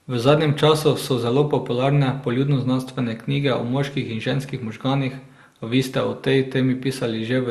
V zadnjem času so zelo popularne poljudnoznanstvene knjige o moških in ženskih možganih, a vi ste o tej temi pisali že v